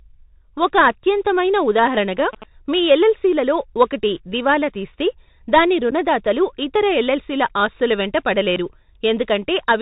ఒక అత్యంతమైన ఉదాహరణగా, మీ ఎల్ఎల్సి లలో ఒకటి దివాళా తీస్తే, దాని రుణదాతలు ఇతర ఎల్ఎల్సి ల ఆస్తుల వెంట పడలేరు ఎందుకంటే అవి